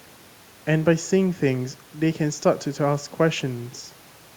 and by seeing things they can start to ask questions